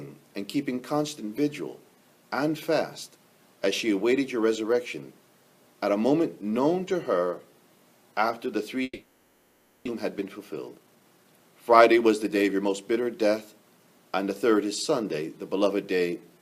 and keeping constant vigil and fast as she awaited your resurrection at a moment known to her after the three tomb had been fulfilled. Friday was the day of your most bitter death, and the third is Sunday, the beloved day